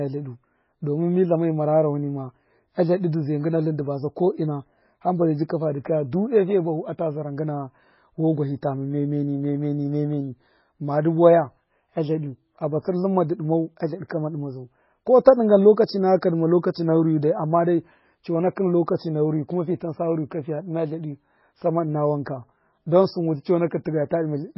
itadu, domin mi itama mi mara gharahau nima a ltadi dṫ zai ngina ltṫn, dṫ baza ko ṫna, hamba zai ji ka fa dṫkaya ata zara ngṫna vuwa gwahi tama miya miyeni, miya miyeni, madṫ buwaya altadṫ, aba tsṫrltṫn ma dṫ dṫmau a lyadṫ ka ma dṫma zau, ko ta dṫngan lokachi nakaka dṫma lokachi na ghṫruṫyu dai ama chanakṫn lokachi na ghṫrwi kuma fi tansa ghṫrwi ka fiya dṫma ltadṫ sama ṫna wanka don sṫn wutṫ chonakṫn ti ga ta dṫma